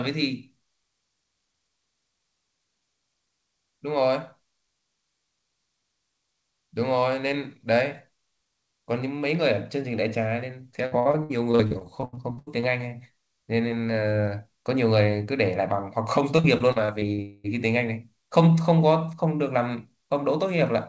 mới thi đúng rồi đúng rồi nên đấy còn những mấy người ở chương trình đại trà nên sẽ có nhiều người kiểu không không tốt tiếng Anh ấy. nên, nên ờ, có nhiều người cứ để lại bằng hoặc không tốt nghiệp luôn mà vì vì cái tiếng Anh này không không có không được làm không đỗ tốt nghiệp là